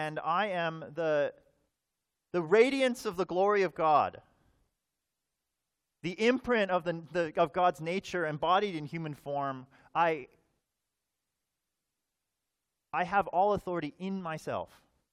end. I am the the radiance of the glory of God, the imprint of, the, the, of God's nature embodied in human form, I, I have all authority in myself.